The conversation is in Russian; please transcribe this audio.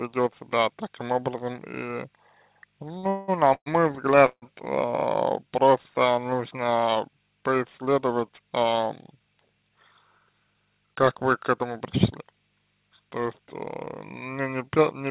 ведет себя таким образом и, ну, на мой взгляд, э, просто нужно поисследовать, как вы к этому пришли то есть э, не, не, не